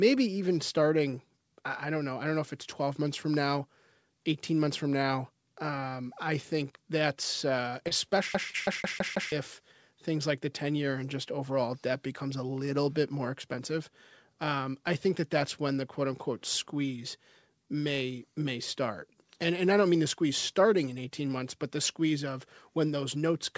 maybe even starting, I don't know, I don't know if it's twelve months from now, eighteen months from now. Um, I think that's uh, especially if things like the ten year and just overall debt becomes a little bit more expensive. Um, I think that that's when the quote unquote squeeze may may start and and I don't mean the squeeze starting in eighteen months, but the squeeze of when those notes